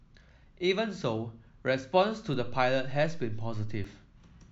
even so response to the pilot has been positive